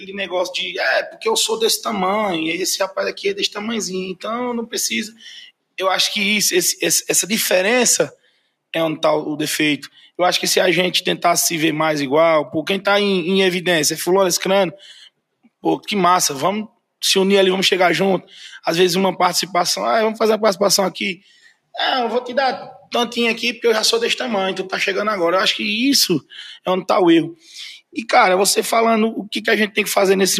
negócio de, é, porque eu sou desse tamanho, esse rapaz aqui é desse tamanhozinho, então não precisa. Eu acho que isso, esse, essa diferença é onde está o defeito. Eu acho que se a gente tentasse se ver mais igual, por quem está em, em, evidência, fulano, esse crânio, pô, que massa, vamos se unir ali, vamos chegar junto. Às vezes uma participação, ah, vamos fazer uma participação aqui, ah, eu vou te dar tantinho aqui porque eu já sou desse tamanho, tu tá chegando agora. Eu acho que isso é onde tá o erro. E, cara, você falando o que, que a gente tem que fazer nesse